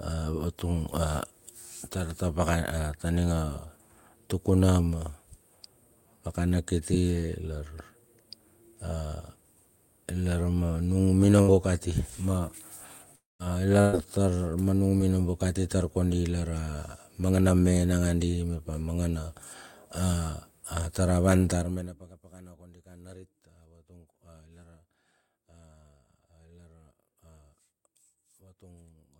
A vatung a tar ta pakana a taning a tukuna ma pakana kiti lar a lar ma nung minobo kati ma a lartar manung minobo kati lartar mangana me mangandi mep a mangana tar a van tar me na pakapakana kodi ka narit a vatung, lar a a lar a a vatung